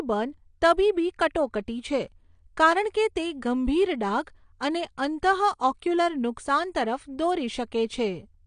Burn, તબીબી કટોકટી છે, કારણ કે તે ગંભીર ડાઘ અને અંતઃઓક્યુલર નુકસાન તરફ દોરી શકે છે.